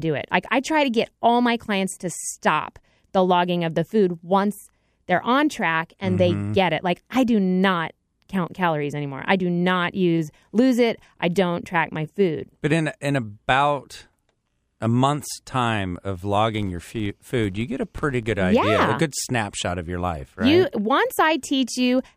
do it. Like, I try to get all my clients to stop the logging of the food once they're on track and mm-hmm. they get it. Like I do not count calories anymore. I do not use lose it. I don't track my food. But in in about a month's time of logging your f- food, you get a pretty good idea, yeah. a good snapshot of your life, right? You once I teach you